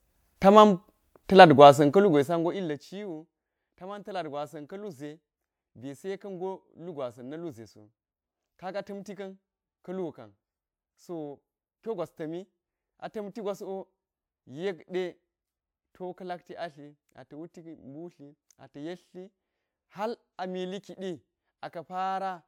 ta man ta̱ lad gwasa̱n ka̱ lu gwe sa bi illa̱ ciwu ta man ta̱ lad gwasa̱n ka̱ lu ze be se ka ngo lugwasan na̱ ze so kaga ta̱mti ka̱n ka̱ lu kam, so kyo gwas ta̱mi, a ta̱mti gwaswo yek de to ka̱ lakti atli ata̱ wutik mbutli ata̱ yetli hal a mili kiɗi aka̱ para